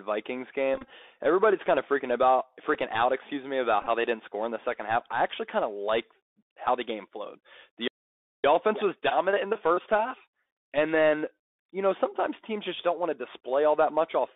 Vikings game. Everybody's kind of freaking about freaking out, excuse me, about how they didn't score in the second half. I actually kind of like how the game flowed. The offense was dominant in the first half, and then you know, sometimes teams just don't want to display all that much